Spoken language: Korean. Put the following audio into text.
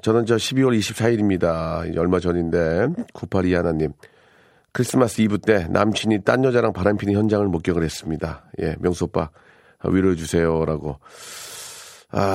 저는 저 12월 24일입니다. 얼마 전인데, 982 하나님. 크리스마스 이브 때 남친이 딴 여자랑 바람피는 현장을 목격을 했습니다. 예, 명수 오빠. 아, 위로해 주세요라고.